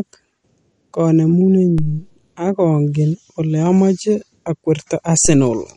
ak konemunetnyu ak ongen ole amache akwerito Arsenal .